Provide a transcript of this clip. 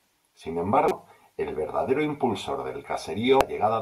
Sin embargo, el verdadero impulsor del caserío llegada